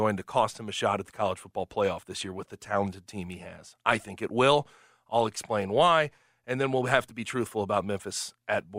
going to cost him a shot at the college football playoff this year with the talented team he has? I think it will. I'll explain why. And then we'll have to be truthful about Memphis at